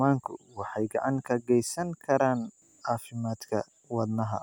rummaanku waxay gacan ka geysan karaan caafimaadka wadnaha.